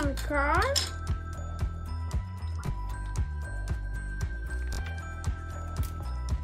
car.